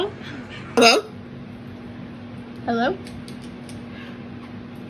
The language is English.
Hello? Hello?